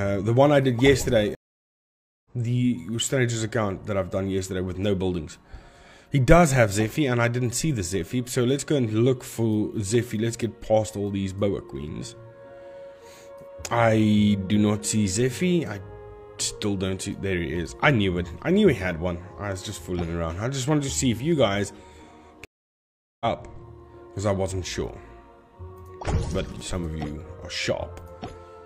Uh, the one I did yesterday, the Stranger's account that I've done yesterday with no buildings. He does have Zephy, and I didn't see the Zephy, so let's go and look for Zephy. Let's get past all these Boa Queens. I do not see Zephy. I still don't see... There he is. I knew it. I knew he had one. I was just fooling around. I just wanted to see if you guys up, because I wasn't sure. But some of you are sharp.